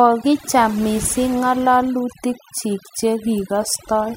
kokicham mising' ng'alalutikchich che kikastoi